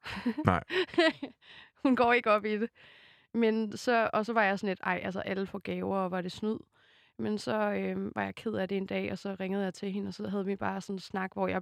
Nej. Hun går ikke op i det. Men så, og så var jeg sådan lidt, ej, altså alle får gaver, og var det snyd. Men så øh, var jeg ked af det en dag, og så ringede jeg til hende, og så havde vi bare sådan en snak, hvor jeg